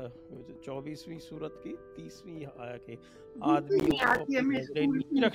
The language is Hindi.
चौबीसवीं सूरत की तीसवीं के आदमी